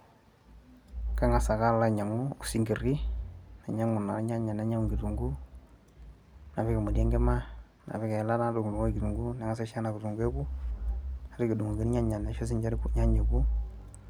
Kang'as ake alainyang'u isinkirri, nainyang'u naa ilnyanya[csnainyang'u  kitunguu, napik emoti enkima napik eilata nadung'dung'oki  kitunguu nang'as aisho ena kitunguu eoku, naitoki adung'oki ilnyanya naisho siinje ilnyanya eoku,